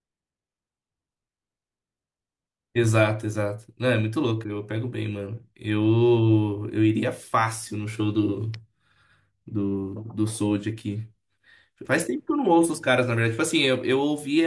Exato, exato. Não, é muito louco, eu pego bem, mano. Eu, eu iria fácil no show do, do, do Soulja aqui. Faz tempo que eu não ouço os caras, na verdade. Tipo assim, eu, eu ouvia